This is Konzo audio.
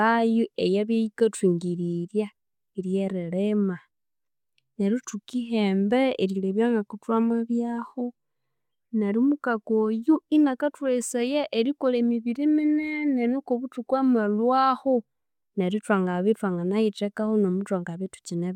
eyabya yikathwingirirya ly'eririma, neryo buthuku ihembe erilhebya ng'okuthwamabyahu, neryo mukaka oyu inakathweghesaya erikolha emibiri minene nuko obuthuku amalhwaho neryo ithwangabya ithwanganayithekaho n'omuthwangabya ithukine